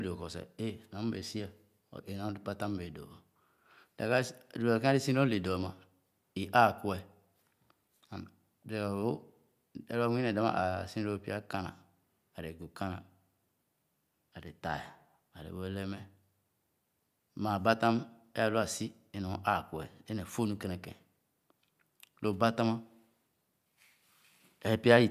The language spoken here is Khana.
dōō kɔ, ē nɔ m’bēē si or ē nɔ alu ba tam m’bēē dóó’a. Ē gha, dōō kēn alii si lōō le dō, ama, i aa kueh, m’ loo’o! Ereba nwii nee damā aa si lóó pya khana, a’le Gokana, ale taa, ale bu eleme, maa batam e’alu asi né nɔ aa’kueh é neh fóh nu kɛnɛkɛ̄n. Lo batam ā, nɔ pya